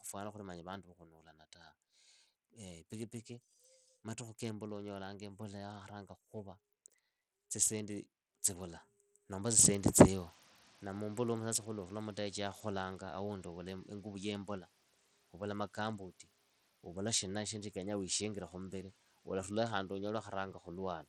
khufwane khuli manya vandu va khunulana tawe. ipikipiki matukhu kiimbula unyolanga imbula yaakharanga khuva, tsisendi tsivula, nomba tsisendi tsiliho. Na muumbula sasa khuli luurula mutecha yaakha khulanga awundi uvula inguvu yiimbula, uvula makambuti, uvula shina shindu shya kenyekhaa wiishingile khumbiri, ukarulayo khandi unyole waakharanga khulwala